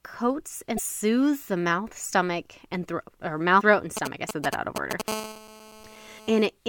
coats and soothes the mouth, stomach, and throat, or mouth, throat, and stomach. I said that out of order and it